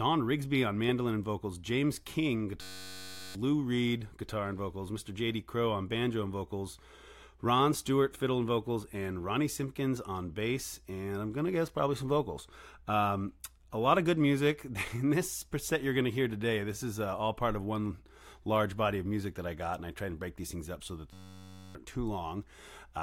Don Rigsby on mandolin and vocals, James King guitar Lou Reid guitar and vocals, Mr. J.D. Crowe on banjo and vocals. Ron Stewart, fiddle and vocals, and Ronnie Simpkins on bass, and I'm gonna guess probably some vocals. Um, a lot of good music. In this set you're gonna hear today, this is uh, all part of one large body of music that I got, and I try to break these things up so that the, aren't too long.